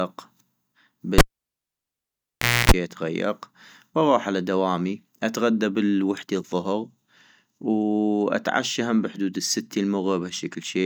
شي اتغيق ، واغوح على دوامي اتغدا بالوحدي الضهغ واتعشى هم بحدود الستي المغب هشكل شي،